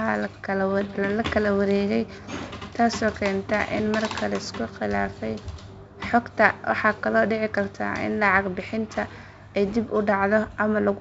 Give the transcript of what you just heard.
la kala wareegay taasoo keenta in markaa la isku khilaafay xogta waxaa kaloo dhici karta in lacag bixinta ay dib u dhacdo ama lagu